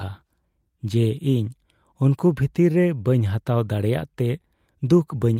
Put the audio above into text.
ᱡᱮ ᱤᱧ ᱩᱱᱠᱩ ᱵᱷᱤᱛᱤᱨ ᱨᱮ ᱵᱟᱹᱧ ᱦᱟᱛᱟᱣ ᱫᱟᱲᱮᱭᱟᱜᱼᱛᱮ ᱫᱩᱠ ᱵᱟᱹᱧ